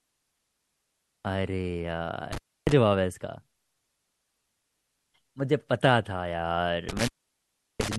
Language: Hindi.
अरे यार जवाब है इसका मुझे पता था यार